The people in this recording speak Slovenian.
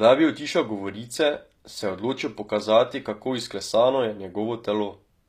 Da bi utišal govorice, se je odločil pokazati, kako izklesano je njegovo telo.